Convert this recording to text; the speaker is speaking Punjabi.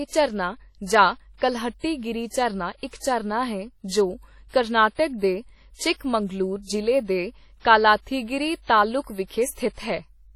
ਝਰਨਾ ਜਾਂ ਕਲਹੱਟੀ-ਗਿਰੀ ਝਰਨਾ ਇੱਕ ਝਰਨਾ ਹੈ, ਜੋ ਕਰਨਾਟਕ ਦੇ ਚਿਕਮਗਲੂਰ ਜ਼ਿਲ੍ਹੇ ਦੇ ਕਾਲਾਥੀਗਿਰੀ ਤਾਲੁਕ ਵਿਖੇ ਸਥਿਤ ਹੈ।